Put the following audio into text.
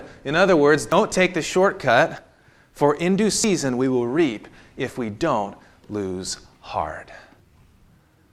In other words, don't take the shortcut for in due season we will reap if we don't lose heart.